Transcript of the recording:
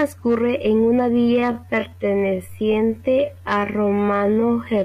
transcurre en una villa perteneciente a Romano